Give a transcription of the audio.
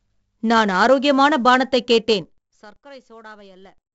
நான் ஆரோக்கியமான பானத்தைக் கேட்டேன், சர்க்கரை சோடாவை அல்ல!